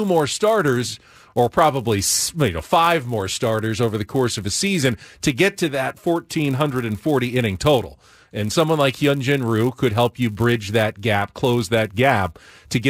more starters or probably you know five more starters over the course of a season to get to that 1440 inning total and someone like Hyun-Jin Ryu could help you bridge that gap, close that gap to get